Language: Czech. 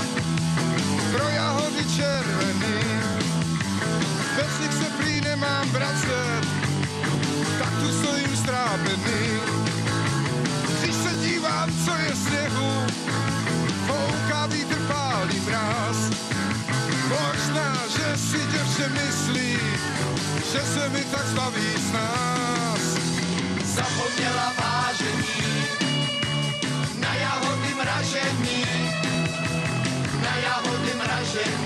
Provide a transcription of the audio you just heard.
si děvče myslí, že se mi tak zbaví z nás. Zapomněla vážení, na jahody mražení, na jahody mražení,